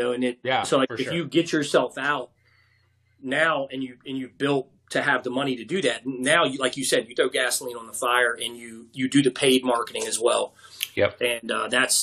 know. And it, yeah. So like, if sure. you get yourself out now, and you and you built to have the money to do that, now, you, like you said, you throw gasoline on the fire, and you you do the paid marketing as well. Yep. And uh, that's